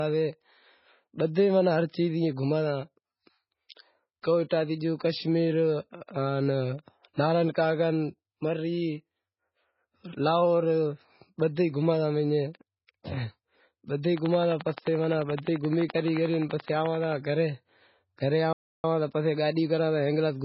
سے۔ بدہے ماناں ہر چیز ایئں ئے گھوماں تا۔ کوئیٹا تھی گیو، کشمیر نارائن کاگاں مری لاہور بدہے گھوماں تا امیں ایئں ئے، بدہے گھوماں تا پسے بدہی گھومی کری پسے آوان تا گھرے، گھرے آواں تا پسے گاڈی کراں تا ہنگلاج